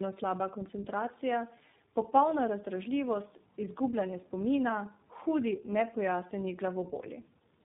slaba koncentracija, popolna razdražljivost, izgubljanje spomina, hudi nepojasnjeni glavoboli ...